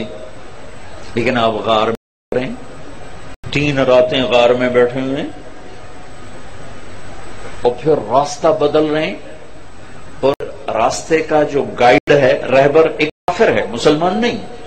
لیکن آپ غار رہے ہیں تین راتیں غار میں بیٹھے ہوئے ہیں اور پھر راستہ بدل رہے ہیں اور راستے کا جو گائیڈ ہے رہبر ایک کافر ہے مسلمان نہیں